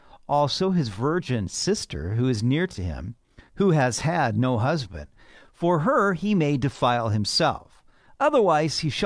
also his virgin sister who is near to him, who has had no husband, for her he may defile himself. Otherwise he shall